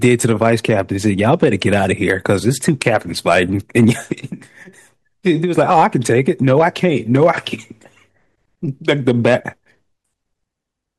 did to the vice captain. He said, "Y'all better get out of here because it's two captains fighting." And he was like, "Oh, I can take it. No, I can't. No, I can't." Like the bat.